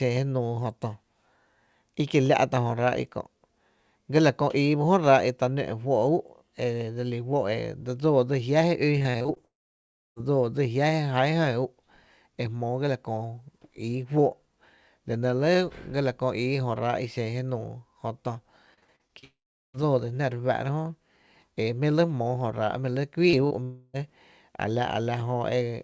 xen jenuu jö tö, i kiela’ tá’ jöráá’ i kö, gala kö ii tá’ jö ráá’ i ta nó’ juóó’ ú’ e dse lí juó’ e dse dsóó dsi jiá’ je ún jan dsóo sdsi jia’ je ján jan ú’, e jmoo ga la köö ii juo’ la nɇ re lɇ ga la köö ii t’a jö ráá i xen jenuu, ki dsoo dsí jná e jmí’ re lɇ jmoo Jö ráá’ e jmi’ re lɇ kuii ú’,